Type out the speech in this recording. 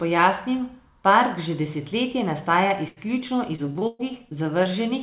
pojasnil, park že desetletje nastaja izključno iz ubogih, zavrženih